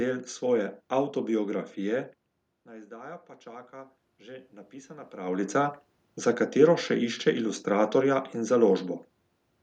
del svoje avtobiografije, na izdajo pa čaka že napisana pravljica, za katero še išče ilustratorja in založbo.